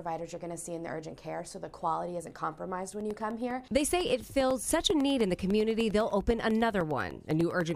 providers you're going to see in the urgent care, so the quality isn't compromised when you come here. They say it fills such a need in the community, they'll open another one. A new urgent